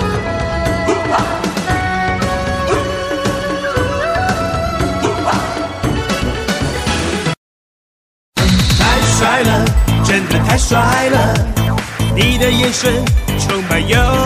帅了！你的眼神充满诱